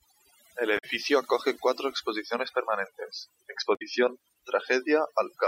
El edificio acoge cuatro exposiciones permanentes: Exposición Tragedia al